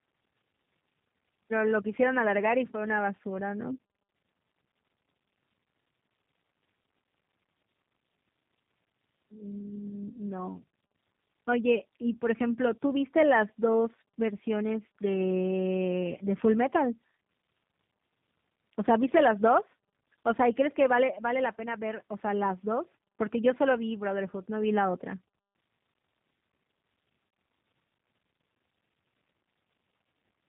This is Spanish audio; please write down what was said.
Pero lo quisieron alargar y fue una basura, ¿no? Mm, no. Oye, y por ejemplo, ¿tú viste las dos versiones de, de Full Metal? O sea, ¿viste las dos? O sea, ¿y crees que vale, vale la pena ver, o sea, las dos? Porque yo solo vi Brotherhood, no vi la otra.